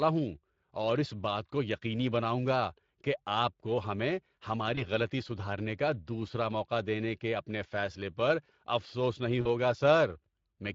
ہوں اور اس بات کو یقینی بناؤں گا کہ آپ کو ہمیں ہماری غلطی سدھارنے کا دوسرا موقع دینے کے اپنے فیصلے پر افسوس نہیں ہوگا، سر!